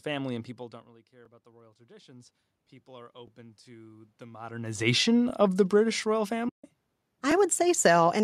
family and people don't really care about the royal traditions, people are open to the modernization of the British royal family? I would say so. And